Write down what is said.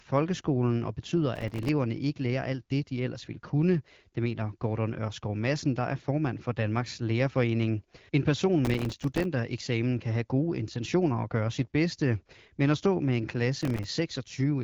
folkeskolen og betyder, at eleverne ikke lærer alt det, de ellers ville kunne. Det mener Gordon Ørskov Madsen, der er formand for Danmarks Lærerforening. En person med en studentereksamen kan have gode intentioner og gøre sit bedste, men at stå med en klasse med 26